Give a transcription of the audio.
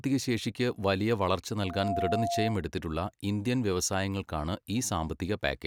ശേഷിക്ക് വലിയ വളർച്ച നൽകാൻ ദൃഢനിശ്ചയം എടുത്തിട്ടുള്ള ഇന്ത്യൻ വ്യവസായങ്ങൾക്കാണ് ഈ സാമ്പത്തിക പാക്കേജ്.